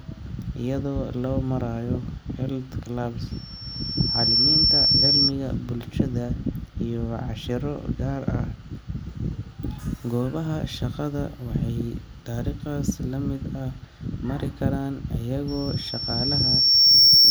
iyada oo loo marayo health clubs, macallimiinta cilmiga bulshada, iyo casharro gaar ah. Goobaha shaqada waxay dariiqaas la mid ah mari karaan iyagoo shaqaalaha